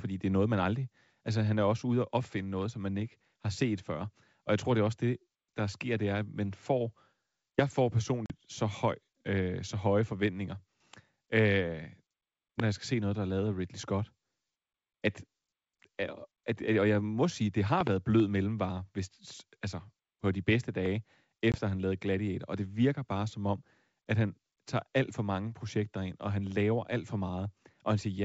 fordi det er noget, man aldrig... Altså, han er også ude at opfinde noget, som man ikke har set før. Og jeg tror, det er også det, der sker, det er, at man får... Jeg får personligt så, høj, øh, så høje forventninger, øh, når jeg skal se noget, der er lavet af Ridley Scott, at, at, at, og jeg må sige, det har været blød mellemvare, hvis, altså, på de bedste dage, efter han lavede Gladiator, og det virker bare som om, at han tager alt for mange projekter ind, og han laver alt for meget, og han siger